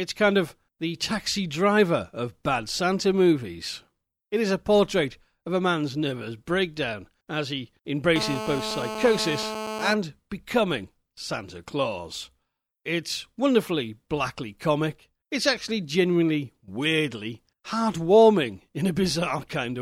It's kind of the taxi driver of bad Santa movies. It is a portrait of a man's nervous breakdown as he embraces both psychosis and becoming Santa Claus. It's wonderfully blackly comic. It's actually genuinely, weirdly, heartwarming in a bizarre kind of